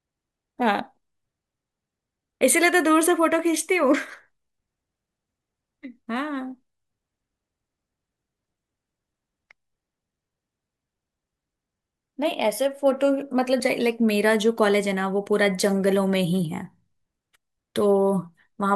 हाँ इसीलिए तो दूर से फोटो खींचती हूँ हाँ नहीं ऐसे फोटो मतलब लाइक मेरा जो कॉलेज है ना वो पूरा जंगलों में ही है तो वहां